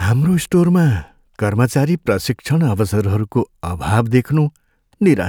हाम्रो स्टोरमा कर्मचारी प्रशिक्षण अवसरहरूको अभाव देख्नु